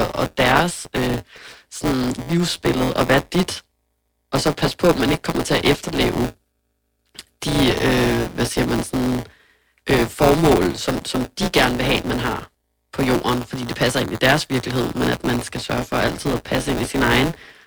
og deres øh, sådan livsbillede, og hvad dit, og så passe på, at man ikke kommer til at efterleve de, øh, hvad siger man, sådan øh, formål, som, som de gerne vil have, man har på jorden, fordi det passer ind i deres virkelighed, men at man skal sørge for altid at passe ind i sin egen,